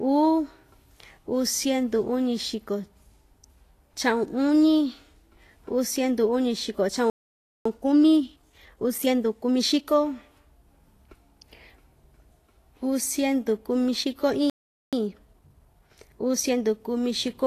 uu, uu siendu uñixiko cha'un uñi, uu siendu uñixiko cha'un kumi, uu siendu kumixiko, uu siendu kumixiko iin, uu siendu kumixiko